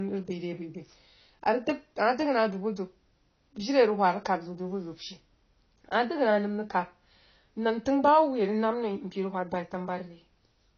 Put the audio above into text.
rig bəa re a bəa bəa a rig dəg a mah dəg nah dubu dab jir a rig hwah rig kabziu dubu zəun she a mah dəg nah nəm rig khab nantəng bah hubba ya rig nam noi npəi rig whad bai tanububari rie